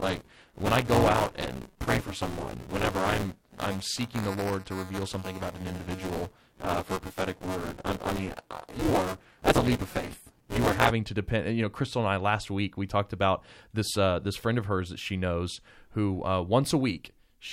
Like when I go out and pray for someone, whenever I'm I'm seeking the Lord to reveal something about an individual uh, for a prophetic word, I, I mean, uh, you are that's a leap of faith. You are having to depend. You know, Crystal and I last week we talked about this uh, this friend of hers that she knows who uh, once a week she